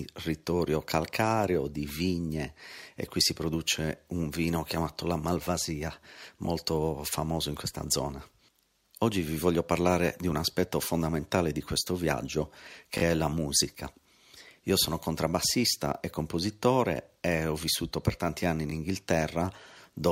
territorio calcareo di vigne e qui si produce un vino chiamato la Malvasia, molto famoso in questa zona. Oggi vi voglio parlare di un aspetto fondamentale di questo viaggio che è la musica. Io sono contrabbassista e compositore e ho vissuto per tanti anni in Inghilterra